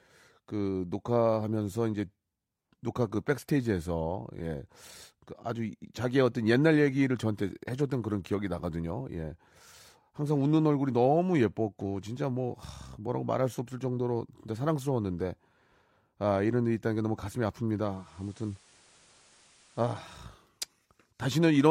그 녹화하면서 이제 녹화 그 백스테이지에서 예. 그 아주 자기의 어떤 옛날 얘기를 저한테 해줬던 그런 기억이 나거든요. 예. 항상 웃는 얼굴이 너무 예뻤고 진짜 뭐 뭐라고 말할 수 없을 정도로 진짜 사랑스러웠는데 아, 이런 일이 있다는 게 너무 가슴이 아픕니다. 아무튼, 아, 다시는 이런